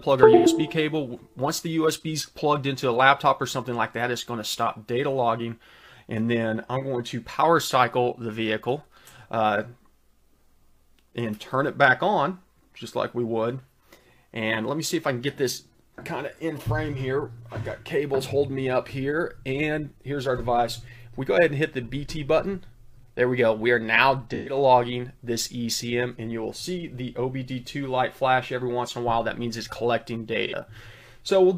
unplug our USB cable. Once the USB's plugged into a laptop or something like that, it's going to stop data logging. And then I'm going to power cycle the vehicle uh, and turn it back on, just like we would. And let me see if I can get this kind of in frame here. I've got cables holding me up here. And here's our device. We go ahead and hit the BT button. There we go. We are now logging this ECM and you will see the OBD2 light flash every once in a while. That means it's collecting data. So we'll